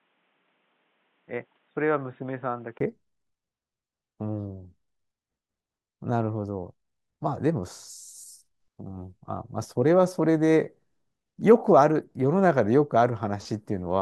え、それは娘さんだけうん。なるほど。まあでも、すうん。あ、まあそれはそれで、よくある、世の中でよくある話っていうの